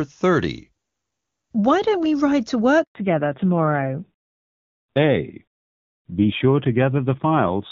30. Why don't we ride to work together tomorrow? A. Be sure to gather the files.